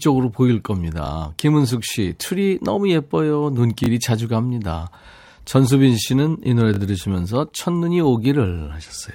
뒤쪽으로 보일 겁니다. 김은숙 씨, 트리 너무 예뻐요. 눈길이 자주 갑니다. 전수빈 씨는 이 노래 들으시면서 첫눈이 오기를 하셨어요.